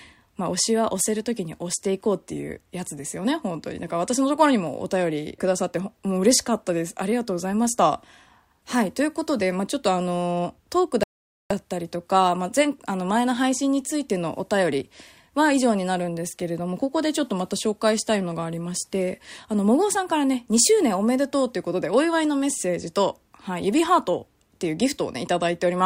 まあ、推しは押せる時に押していこうっていうやつですよね本当にんか私のところにもお便りくださってもう嬉しかったですありがとうございましたはいということで、まあ、ちょっとあのトークだったりとか、まあ前あの前の配信についてのお便りは以上になるんですけれども、ここでちょっとまた紹介したいのがありまして、あの、もごうさんからね、2周年おめでとうということで、お祝いのメッセージと、はい、指ハートっていうギフトをね、いただいておりま